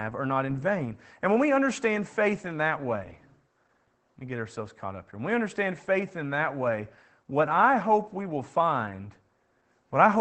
are not in vain. And when we understand faith in that way, let me get ourselves caught up here. When we understand faith in that way, what I hope we will find, what I